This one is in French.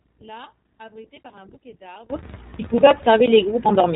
Là, abrités par un bouquet d’arbres, ils pouvaient observer les groupes endormis.